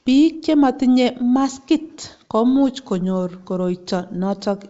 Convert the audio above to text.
biik che matinyei maskit ko much konyoru koroito noto